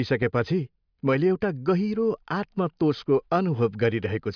गरिसकेपछि मैले एउटा गहिरो आत्मतोषको अनुभव गरिरहेको